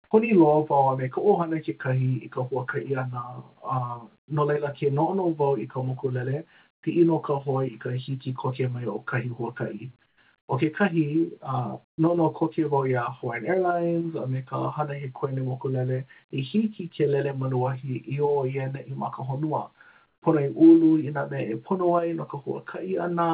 Puni loa wau a me koʻu ʻohana kekahi i ka huakaʻi ʻana uh no laila ke noʻonoʻo wau i ka mokulele piʻi nō ka hoi i ka hiki koke mai o kahi huakaʻi. ʻO kekahi, uh noʻonoʻo koke wau iā Hawaiian Airlines a me ka hana he kuene mokulele i hiki ke lele manuahi i ʻō a i aneʻi ma ka honua. Pono e ʻūlū i nā mea e pono ai no ka huakaʻi ʻana